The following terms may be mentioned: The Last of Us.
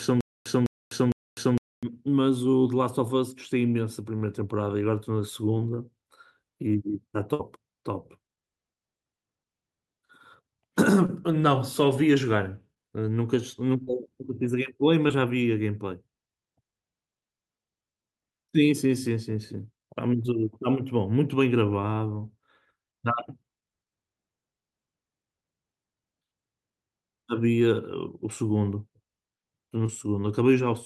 mas o The Last of Us gostei imenso da primeira temporada e agora estou na segunda e está top, top. Não, só vi a jogar. Eh, nunca, nunca, nunca fiz a gameplay, mas já vi a gameplay. Sim, sim, sim, sim, sim. Está muito, está muito bom, muito bem gravado. Já sabia eh, o segundo. Estou no segundo. Acabei já o